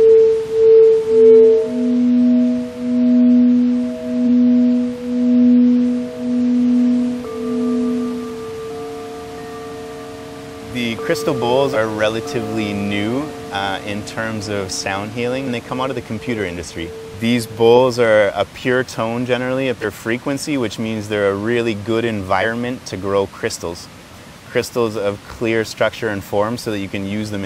Crystal bowls are relatively new uh, in terms of sound healing. They come out of the computer industry. These bowls are a pure tone generally, a pure frequency, which means they're a really good environment to grow crystals. Crystals of clear structure and form so that you can use them